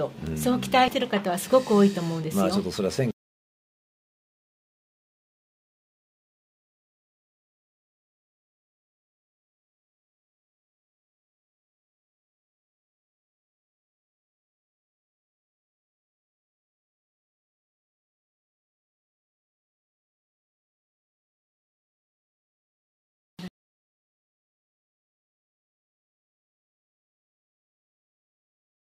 と、そう期待している方はすごく多いと思うんですよ。まあ、ちょっとそれは選